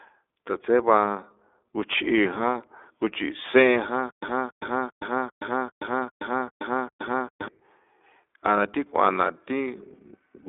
tha tsjeba u chꞌijan u nchꞌisen jan a tikuan na ti ku